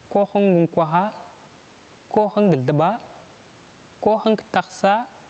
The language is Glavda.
ku həng unkwaha ku həng thɓala ku həng tahsala